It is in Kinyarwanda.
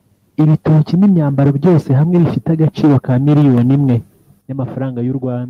ibitoki n’imyambaro byose hamwe bifite agaciro ka miliyoni imwe y’amafaranga y’u Rwanda